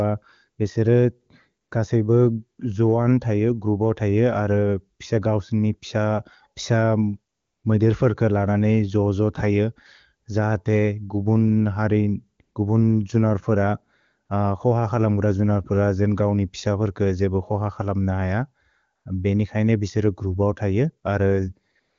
ब, पिसेर कसेब जोअन् तैअ, ग्रुब ओतैअ, अर् पिस गौसनि पिस, पिस मैदेर् फर कर् लन ननेइ, जोजो तैअ। जहते गुबुन् हरिन्, गुबुन् जुनर् फर, क्सोह क्सलम् गुर जुनर् फर, जेन गौनि पिस फर कर् जेब क्सोह क्सलम् न अय। भेने कैने पिसेर ग्रुब ओतैअ, अर्